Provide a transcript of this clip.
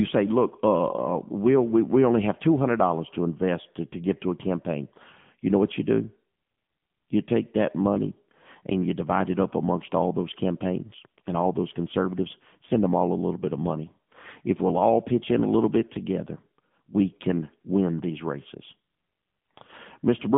say, look, uh, uh, we'll, we, we only have $200 to invest to, to give to a campaign, you know what you do? You take that money and you divide it up amongst all those campaigns and all those conservatives, send them all a little bit of money. If we'll all pitch in a little bit together, we can win these races. Mr.